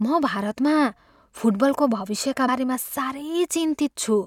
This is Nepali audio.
म भारतमा फुटबलको भविष्यका बारेमा साह्रै चिन्तित छु।